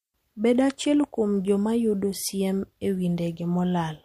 Bed achiel kuom joma yudo siem e wi ndege molal.